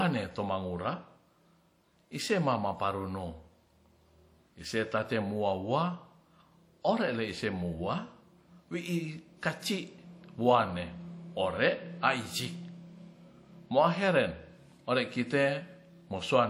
wane to mangura ise mamaparunu ise tatemuamua ore leisemua weikaci woane ore aijik moheren ore kite mosoan